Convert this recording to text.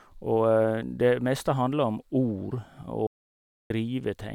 Og det meste handler om ord og skrive ting.